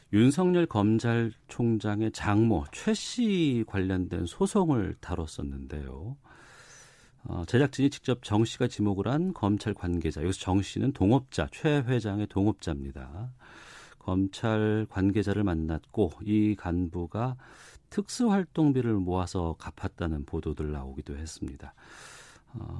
윤석열 검찰총장의 장모 최 씨 관련된 소송을 다뤘었는데요. 어, 제작진이 직접 정 씨가 지목을 한 검찰 관계자, 여기서 정 씨는 동업자, 최 회장의 동업자입니다. 검찰 관계자를 만났고 이 간부가 특수활동비를 모아서 갚았다는 보도들 나오기도 했습니다.